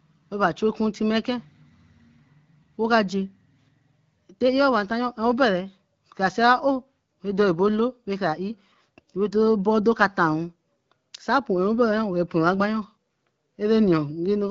webatun akun timeken wokaje, teh iyo owa ntayo obere ka sira oo eh do bolo ra kra iye edobodo ka tanru sappon apon agba yoon ereni yoo nu anukwo